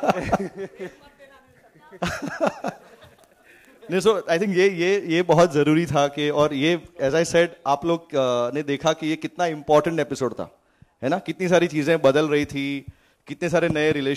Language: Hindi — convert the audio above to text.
नहीं सो आई थिंक ये ये ये बहुत ज़रूरी था कि और ये एज आई सेड आप लोग ने देखा कि ये कितना इंपॉर्टेंट एपिसोड था है ना कितनी सारी चीज़ें बदल रही थी कितने सारे नए